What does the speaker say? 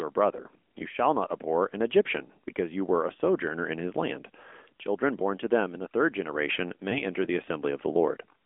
your brother. You shall not abhor an Egyptian, because you were a sojourner in his land. Children born to them in the third generation may enter the assembly of the Lord.